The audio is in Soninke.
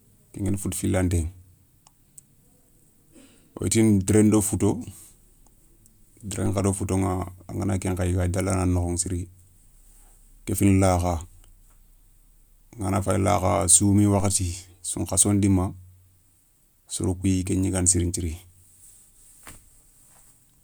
kengani foutou filanté wotine déré ndo fouto, ndéré nkha do foutoηa angana kenkha yiga a ya dalana nokho siri. Kéfini lakha angana fayi lakha soumi wakhati sounkhasso ndima soro kouyi ké gnigana sirin nthiri.